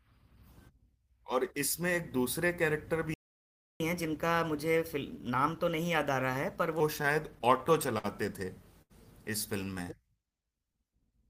और इसमें एक दूसरे कैरेक्टर भी हैं जिनका मुझे फिल्म नाम तो नहीं याद आ रहा है पर वो शायद ऑटो चलाते थे इस फिल्म में